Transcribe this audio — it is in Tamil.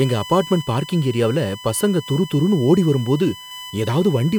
எங்க அப்பார்ட்மெண்ட் பார்க்கிங் ஏரியாவுல பசங்க துருந்துருன்னு ஓடி வரும்போது ஏதாவது வண்டி